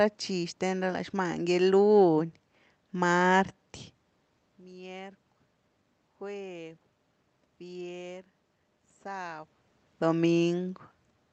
Ra tchi xthen ra lany xman gy lun, mart, mierc, juev, vier, sab, doming’w.